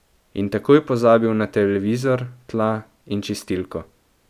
In takoj pozabil na televizor, tla in čistilko.